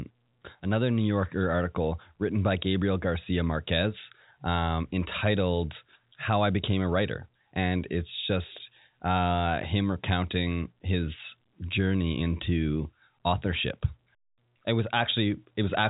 another New Yorker article written by Gabriel Garcia Marquez um, entitled How I Became a Writer. And it's just uh, him recounting his journey into authorship. It was actually it was actually